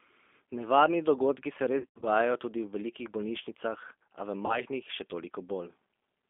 Nevarni dogodki se res dogajajo tudi v velikih bolnišnicah, a v majhnih še toliko bolj.